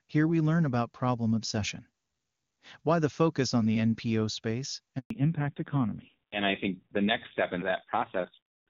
Here we learn about problem obsession, why the focus on the NPO space and the impact economy. And I think the next step in that process